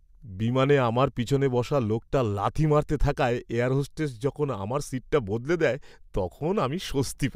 বিমানে আমার পিছনে বসা লোকটা লাথি মারতে থাকায় এয়ার হোস্টেস যখন আমার সিটটা বদলে দেয় তখন আমি স্বস্তি